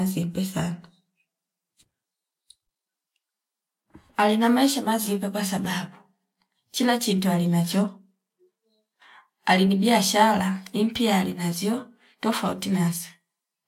mazimpe sana, ali na maisha mazipe kwasababu chila chinto ali nacho ali ni biashara impia ali nazio tafouti nazo